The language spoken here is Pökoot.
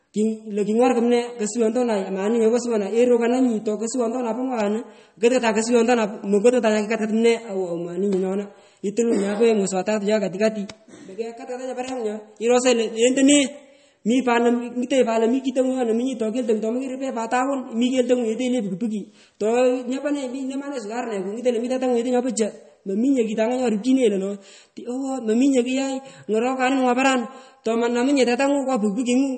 King lo kingir kumne kosuyontomi maninye ngo kusoywontonai irukananyi tokosuywontonai po mwakanu krutan kuskyontonu kot kotan kusuywontonu mokotkotanye nyakikatkat kumne owo maninye nyona itungonye chae po mwezi wa tatu kati kati makekatanyiparengu nya irosanyi lo lentone mipat ingutonyi lo mi kingu nyonomunyi tokeitongu tomokenyi rupe pat tawun mi keitongu yete nyule puki puki tonyapanenyi inamanunyi sukarunechi mi mi tetangu keltongu yete nyule puki puki tonyapanenyi inamanunyi sukarunechi yete nyopocho mominye ketanga nyorupchinenyi lo no owo mominye kuyai ngorokanu ngo paranu tomanamunyi tetangu ngo pukipuki ngu